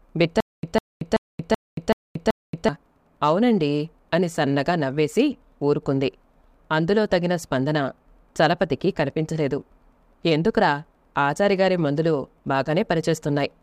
బిత్తరపోయింది అవునండి అని సన్నగా నవ్వేసి ఊరుకుంది అందులో తగిన స్పందన చలపతికి కనిపించలేదు ఎందుకురా ఆచారిగారి మందులు బాగానే పనిచేస్తున్నాయి